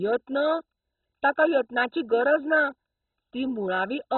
यत्न? ताका यत्नांची गरज ना. ती मुळावी